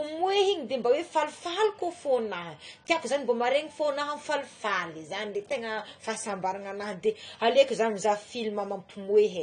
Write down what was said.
mimoe igny de mba hoe falifaly ko fognao tiako za mba mahare fogna aha falifaly amigny ilay tegna fahasambarana agna de aleko za mizaha le film mampimoe é.